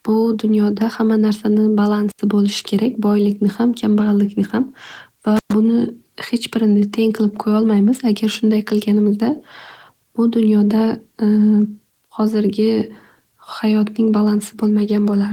bu dunyoda hamma narsani balansi bo'lishi kerak boylikni ham kambag'allikni ham. Va buni hech birini teng qilib qo'yolmaymiz. Agar shunday qilganimizda dunyoda hozirgi hayotning balansi bo'lmagan bo'lardi.